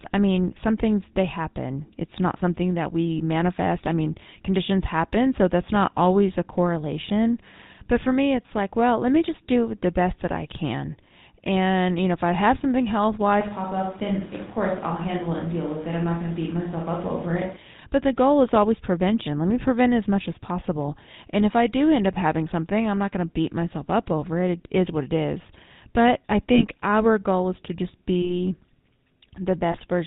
I mean, some things they happen. It's not something that we manifest. I mean, conditions happen, so that's not always a correlation. But for me, it's like, well, let me just do the best that I can. And, you know, if I have something health wise pop up, then of course I'll handle it and deal with it. I'm not going to beat myself up over it. But the goal is always prevention. Let me prevent as much as possible. And if I do end up having something, I'm not going to beat myself up over it. It is what it is. But I think our goal is to just be the best version